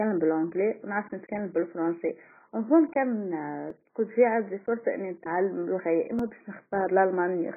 نتكلم بالإونجلا نعرف نتكلم بالفرونسي، أظن كان كنت شى عندى فرصه اني نتعلم اللغة يا اما باش نختار لالمانيا